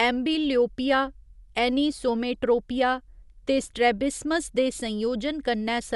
amblyopia, anisometropia ते strabismus दे संयोजन कन्नै